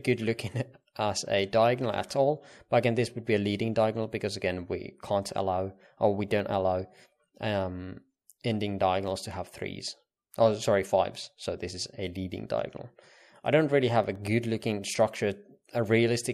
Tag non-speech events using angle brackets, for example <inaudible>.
good looking <laughs> as a diagonal at all, but again this would be a leading diagonal because again we can't allow or we don't allow um, ending diagonals to have threes. Oh, sorry, fives. So this is a leading diagonal. I don't really have a good looking structure, a realistic